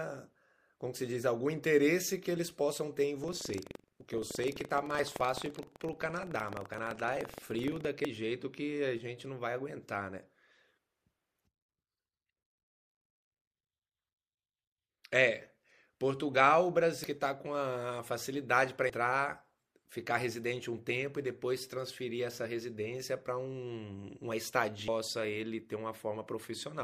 como que se diz, algum interesse que eles possam ter em você. O que eu sei é que tá mais fácil ir pro, pro Canadá, mas o Canadá é frio daquele jeito que a gente não vai aguentar, né? É. Portugal, o brasileiro que está com a facilidade para entrar, ficar residente um tempo e depois transferir essa residência para um, uma estadia possa ele ter uma forma profissional,